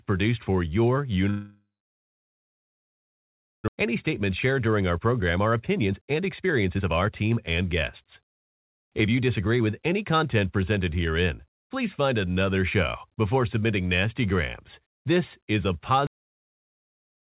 produced for your universal Any statements shared during our program are opinions and experiences of our team and guests. If you disagree with any content presented herein, please find another show before submitting nasty grams. This is a positive platform.